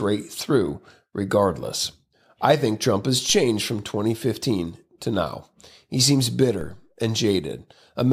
straight through, regardless. I think Trump has changed from 2015 to now. He seems bitter and jaded, a